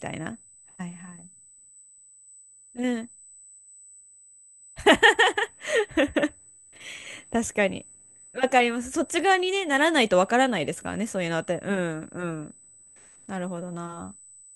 たいな。はいはい。うん。確かに。わかります。そっち側にね、ならないとわからないですからね、そういうのって。うんうん。なるほどな。